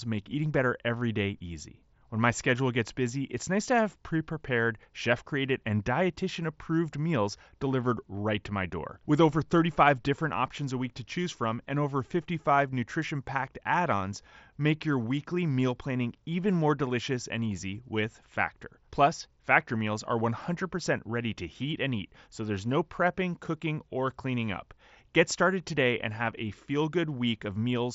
make eating better every day easy. When my schedule gets busy, it's nice to have pre prepared, chef created, and dietitian approved meals delivered right to my door. With over 35 different options a week to choose from and over 55 nutrition packed add ons, make your weekly meal planning even more delicious and easy with Factor. Plus, Factor meals are 100% ready to heat and eat, so there's no prepping, cooking, or cleaning up. Get started today and have a feel-good week of meals